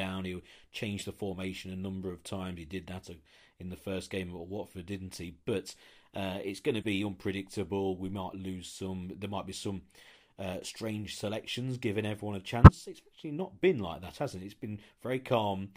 down. He'll change the formation a number of times. He did that uh, in the first game at Watford, didn't he? But uh, it's going to be unpredictable. We might lose some. There might be some. Uh, strange selections, giving everyone a chance. It's actually not been like that, hasn't it? It's been very calm